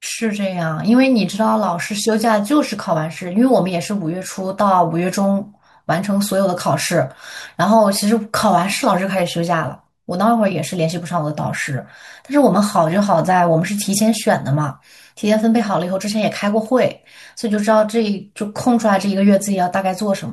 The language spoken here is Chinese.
是这样，因为你知道，老师休假就是考完试，因为我们也是五月初到五月中完成所有的考试，然后其实考完试老师就开始休假了。我那会儿也是联系不上我的导师，但是我们好就好在我们是提前选的嘛，提前分配好了以后，之前也开过会，所以就知道这就空出来这一个月自己要大概做什